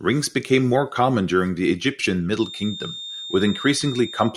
Rings became more common during the Egyptian middle kingdom, with increasingly complex